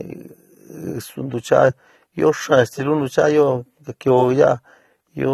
su ntuchaá, io xaán estilu ntucha'a te keo ya'a ɨó